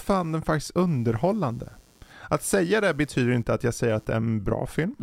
fann den faktiskt underhållande. Att säga det betyder inte att jag säger att det är en bra film.